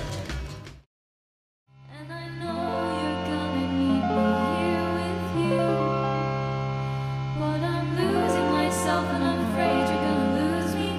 And I'm afraid you're gonna lose me